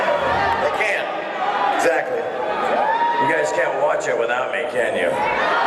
can't. Exactly. You guys can't watch it without me, can you?